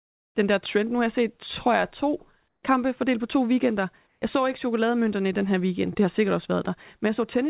den der trend. Nu har jeg set, tror jeg, to kampe fordelt på to weekender. Jeg så ikke chokolademønterne i den her weekend. Det har sikkert også været der. Men jeg så